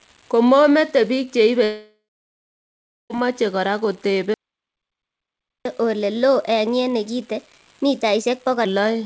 Komomete bik che ibei komochei Kora kotebe Ole loo eng ye negite mitaisiek bogol oeng